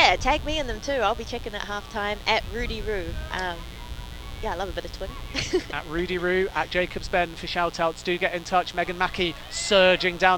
Yeah, tag me in them too. I'll be checking at halftime at Rudy Roo. Um, yeah, I love a bit of Twitter. at Rudy Roo, at Jacobs Ben for shout outs. Do get in touch. Megan Mackey surging down